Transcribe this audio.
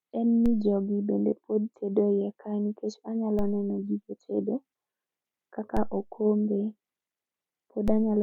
en ni jogi bende pod tedo eiyekae nikech anyalo neno gige tedo kaka okombe, pod anyalo